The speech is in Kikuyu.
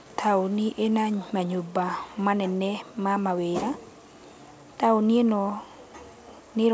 Taũni ĩna manyũmba manene ma mawĩra. Taũni ĩno